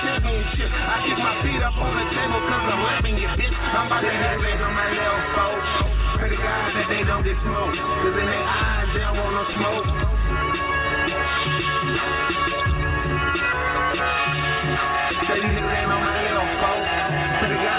championship. I kick my feet up on the table, cause I'm labbing you bitch. I'm about to have it on my little foe they don't get smoked. Cause in their eyes, they don't want no smoke. So you niggas ain't on my level, folk. Pray to God